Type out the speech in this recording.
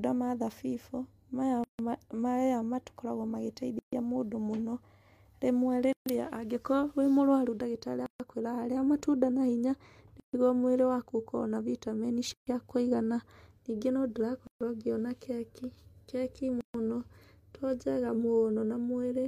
ma thabibũ, maya makoragwo magĩteithia mũndũ mũno. Rĩmwe rĩrĩa, angĩkorwo wĩ mũrwaru ndagĩtarĩ akwĩraga, rĩa matunda na hinya nĩguo mwĩrĩ waku ũkorwo na vitamini cia kũigana. Ningĩ no ndĩrakorwo ngĩona keki, keki mũno to njega mũno na mwĩrĩ